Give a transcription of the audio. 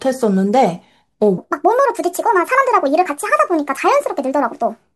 못했었는데, 어, 막 몸으로 부딪히고 막 사람들하고 일을 같이 하다 보니까 자연스럽게 늘더라고, 또.